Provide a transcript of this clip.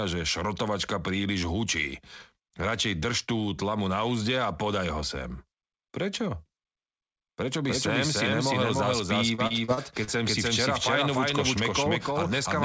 a že šrotovačka príliš hučí. Radšej drž tú tlamu na úzde a podaj ho sem. Prečo? Prečo by sem si nemohel zaspívať, keď sem si včera fajnovučko šmekol a dneska mám